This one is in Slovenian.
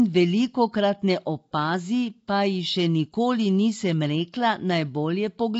velikokrat ne opazi, pa ji še nikoli nisem rekla, naj bolje